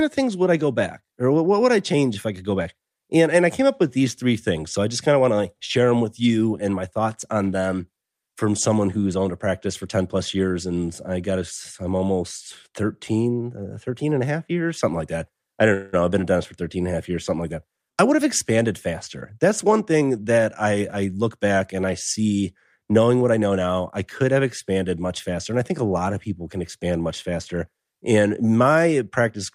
of things would I go back or what, what would I change if I could go back? And, and I came up with these three things. So I just kind of want to like share them with you and my thoughts on them from someone who's owned a practice for 10 plus years. And I got, a, I'm almost 13, uh, 13 and a half years, something like that. I don't know. I've been a dentist for 13 and a half years, something like that. I would have expanded faster. That's one thing that I, I look back and I see knowing what I know now, I could have expanded much faster. And I think a lot of people can expand much faster. And my practice